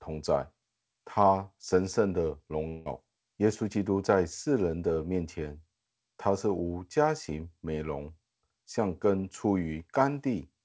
同在，他神圣的荣耀。耶稣基督在世人的面前，他是无加行美容。像根出于干地，